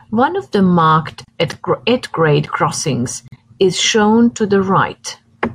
One of the marked at-grade crossings is shown to the right.